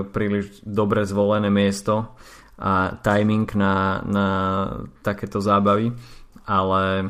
príliš dobre zvolené miesto a timing na, na takéto zábavy. Ale